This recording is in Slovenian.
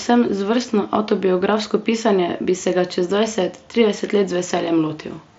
povsem zvrstno avtobiografsko pisanje, bi se ga čez dvajset, trideset let z veseljem lotil.